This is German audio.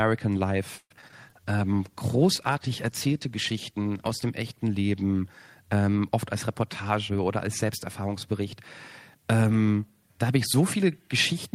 American Life, ähm, großartig erzählte Geschichten aus dem echten Leben, ähm, oft als Reportage oder als Selbsterfahrungsbericht. Ähm, da habe ich so viele Geschichten